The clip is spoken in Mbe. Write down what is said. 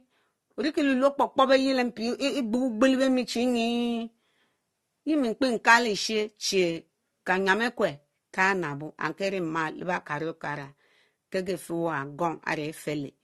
orikiluélué o'kpobkpob ayie lee-mpi egbewuugbe léé bemi chi enyiee, yie mi kpé kpe kaly eshie chéé kanyan E'kue kenabo andkééri-mal le bakal okara keegeb feá Ewà kõng aré ifele